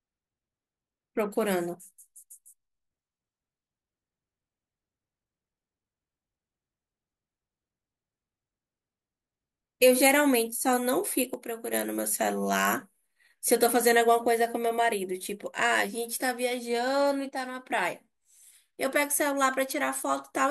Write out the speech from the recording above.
Procurando. Eu geralmente só não fico procurando meu celular se eu tô fazendo alguma coisa com meu marido. Tipo, ah, a gente tá viajando e tá na praia. Eu pego o celular pra tirar foto e tal